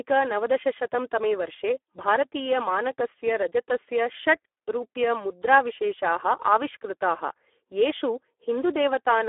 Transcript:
नवदशशतं तमे वर्षे भारतीय मानकस्य रजतस्य षट् रुप्यमुद्राविशेषाः आविष्कृताः, येषु हिन्दुदेवतानां